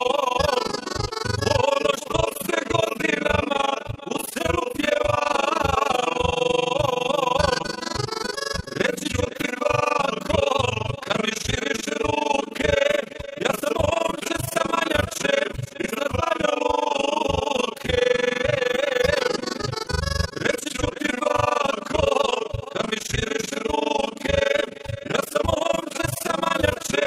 Ono što se godinama u selu pjevalo Reći ću ti bako kad mi širiš ruke Ja sam omče sa manjače iznad Banja Neću ti bako, kad mi širiš ruke Ja sam omče sa maljače,